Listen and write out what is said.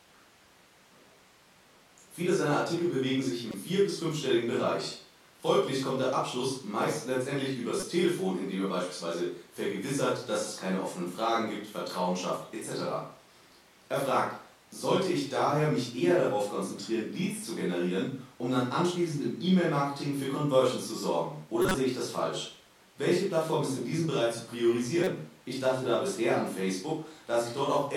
Viele seiner Artikel bewegen sich im vier- bis fünfstelligen Bereich. Folglich kommt der Abschluss meist letztendlich übers Telefon, indem er beispielsweise vergewissert, dass es keine offenen Fragen gibt, Vertrauen schafft etc. Er fragt, sollte ich daher mich eher darauf konzentrieren, Leads zu generieren, um dann anschließend im E-Mail-Marketing für Conversions zu sorgen? Oder sehe ich das falsch? Welche Plattform ist in diesem Bereich zu priorisieren? Ich dachte da bisher an Facebook, da sich dort auch